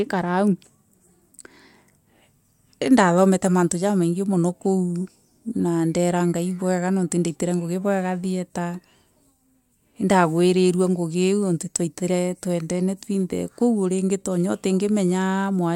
ikara au Indathomete mantu jamaingi mono kou na ndeera ngai ibwega ni untu indaitere ngugi bwega theatre, indaguirirwe ngugi iu niuntu itwaitere twendene twinthe. Kou uringitonya utingimenya